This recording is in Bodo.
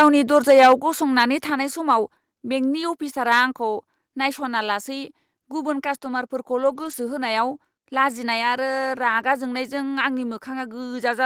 गावनि दर्जायाव गसंनानै थानाय समाव बेंकनि अफिसारआ आंखौ नायस'नालासै गुबुन कास्ट'मारफोरखौल' गोसो होनायाव, लाजिनाय आरो रागा जोंनायजों आंनि मोखाङा गोजा